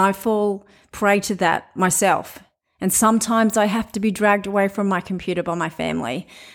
I fall prey to that myself. And sometimes I have to be dragged away from my computer by my family.